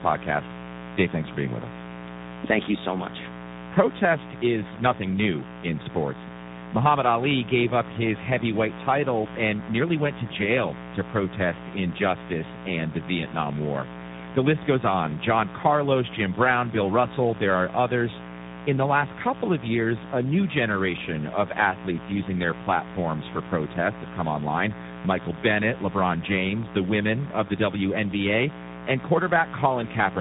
podcast. Dave, thanks for being with us. Thank you so much. Protest is nothing new in sports. Muhammad Ali gave up his heavyweight title and nearly went to jail to protest injustice and the Vietnam War. The list goes on John Carlos, Jim Brown, Bill Russell, there are others in the last couple of years, a new generation of athletes using their platforms for protest have come online. Michael Bennett, LeBron James, the women of the WNBA, and quarterback Colin Kaepernick.